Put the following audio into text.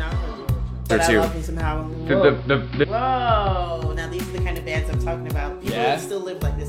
not heard of it. But I love me some The, the, the, the, Whoa. I'm talking about. People yeah. still live like this